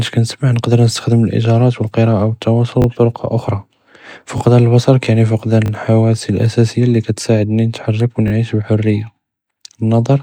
כנסמע נקדאר נסתעמל א־איג׳ראת ו א־קראא ו א־תֻוֻאסול בדרוק אכרה, פקדאן א־בצר כיעני פקדאן א־חוואס אלאסאסיה לי כיעטדני נתחרק ו נعيش בחריה, אלנظار